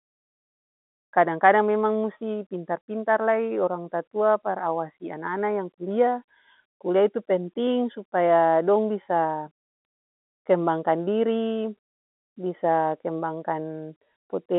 Kadang-kadang memang musti pintar-pintar lai orang tatua par awasi ana-ana yang kulia. Kulia itu penting supaya dong bisa kembangkan diri, bisa kembangkan potensi